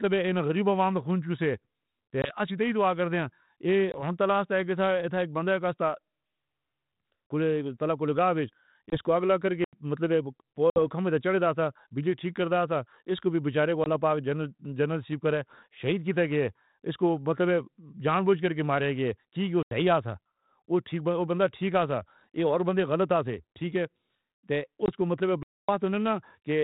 غریباں دا۔ شُوئے سے تو ہم تو اک ہی دعا کردے نیں، یہ ہمت اللہ سیا۔ اک واری اک بندے دا طلاق لیگا بھائی، ایسکو اگلا کر کے مطلب چڑھ جاندا سیا۔ بجلی ٹھیک کر دا سیا۔ ایسکو وی بیچارے کو اللہ پاک جنریشن کرے شہید کیتا گیا، ایسکو مطلب جان بوجھ کے مارا گیا۔ کیوں جو اوہ سہی اے صاحب۔ اوہ ٹھیک سیا، اوہ بندہ ٹھیک اے۔ صاحب یہ تے باقی بندے غلط سیے، ٹھیک اے۔ تو ایسکو مطلب اوہ نا کہ